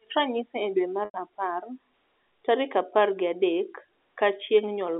Ket ranyisi e dwe mar apar tarik apar gi adek ka chieng nyuol